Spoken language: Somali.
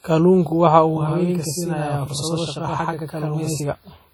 Kalluunku waxa uu haweenka siinayaa fursado shaqo xagga kalluumaysiga.